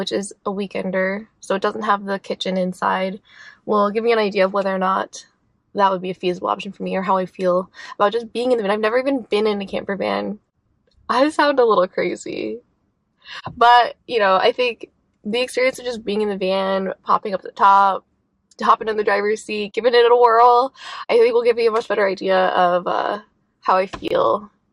which is a weekender, so it doesn't have the kitchen inside, will give me an idea of whether or not that would be a feasible option for me or how I feel about just being in the van. I've never even been in a camper van. I sound a little crazy. But, you know, I think the experience of just being in the van, popping up the top, hopping in the driver's seat, giving it a whirl, I think will give me a much better idea of uh, how I feel